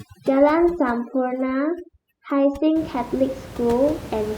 Jalan Sampurna Hai Sing Catholic School and